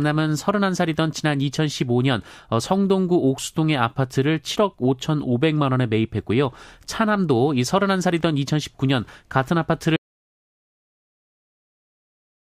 장남은 31살이던 지난 2015년 어, 성동구 옥수동의 아파트를 7억 5천5백만 원에 매입했고요. 차남도 이 31살이던 2019년 같은 아파트를